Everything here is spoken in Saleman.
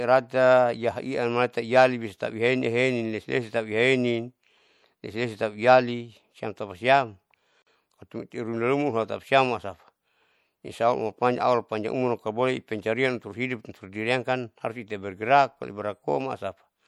Usaieratia iya iaan mataiyali bisatau ihaen ihaen lesi lesi tau iahenin, lesi lesi tauiyali siam tapasiam tutun irurun tapasiam maasapa insya allah umur panjang allah panjangumujro kaloboleh pencarian puhidup titireankan harus itaebergerak kalo ibergerak koa maasapa